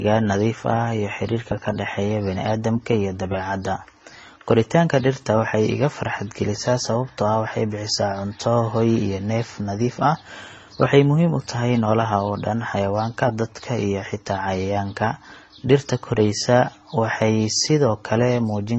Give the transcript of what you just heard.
degaan nadiif ah, iyo xiriirka ka dhexeeya bini’aadamka iyo dabeecadda. Koritaanka dhirta waxay iga farxad galisaa sababtoo ah waxay bixisaa cunto, hoy, iyo neef nadiif ah. Waxay muhiim u tahay noolaha oo dhan xayawaanka, dadka, iyo xitaa cayayaanka. Dhirta koraysa waxay sidoo kale muujin